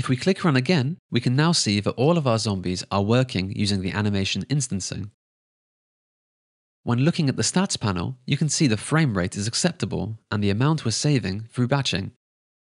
If we click Run again, we can now see that all of our zombies are working using the animation instancing. When looking at the stats panel, you can see the frame rate is acceptable and the amount we're saving through batching.